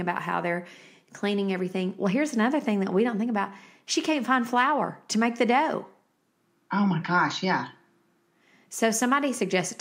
about how they're cleaning everything. Well, here's another thing that we don't think about she can't find flour to make the dough. Oh my gosh, yeah. So somebody suggested